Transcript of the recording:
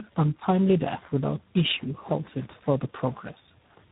untimely death without issue halted further progress,